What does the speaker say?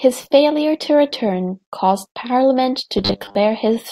His failure to return caused Parliament to declare his